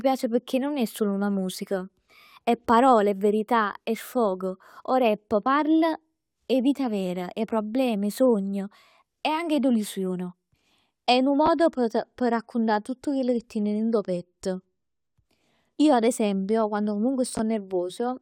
piace pecchè nun è sul 'na musica. È parole e verità, è sfogo, 'o rap parl 'e vita vera, 'e problemi, 'e sogn e anche 'e delusion. È nu modo p' raccuntà tutt chell che tien dint 'o pett. Io ad esempio quando comunque sto nervos